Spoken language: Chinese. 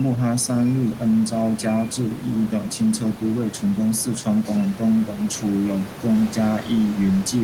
穆哈三遇恩诏加至一等轻车都尉，从征四川、广东等处有功加一云骑